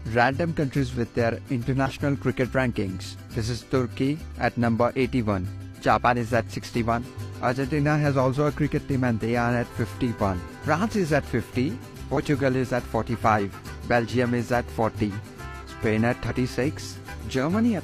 random countries with their international cricket rankings. This is Turkey at number 81, Japan is at 61, Argentina has also a cricket team and they are at 51, France is at 50, Portugal is at 45, Belgium is at 40, Spain at 36, Germany at